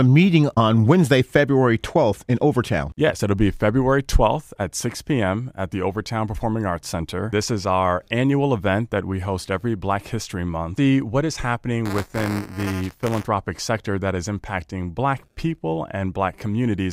meeting on Wednesday, February 12th in Overtown. Yes, it'll be February 12th at 6 p.m. at the Overtown Performing Arts Center. This is our annual event that we host every Black History Month. The what is happening within the philanthropic sector that is impacting black people and black communities